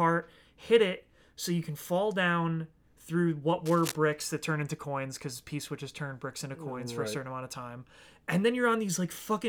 part, hit it so you can fall down through what were bricks that turn into coins because P switches turn bricks into coins right. for a certain amount of time. And then you're on these like fucking